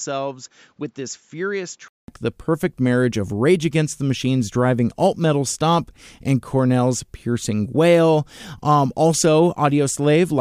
themselves with this furious track, The Perfect Marriage of Rage Against the Machine's driving alt metal stomp and Cornell's piercing wail. Um, also, Audio Slave,